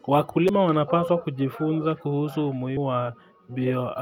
Wakulima wanapaswa kujifunza kuhusu umuhimu wa